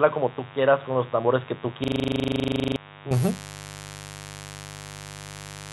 como tú quieras, con los tambores que tú Ujú,